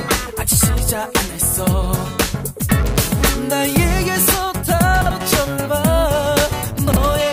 아직 시작 안 했어